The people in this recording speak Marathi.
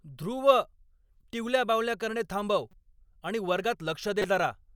ध्रुव, टिवल्या बावल्या करणे थांबव आणि वर्गात लक्ष दे जरा!